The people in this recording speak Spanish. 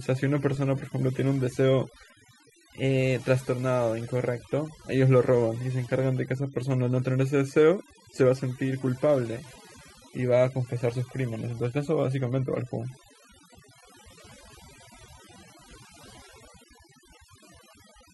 sea, si una persona, por ejemplo, tiene un deseo eh, trastornado, incorrecto, ellos lo roban y se encargan de que esa persona al no tener ese deseo se va a sentir culpable y va a confesar sus crímenes. Entonces, de eso básicamente va el juego.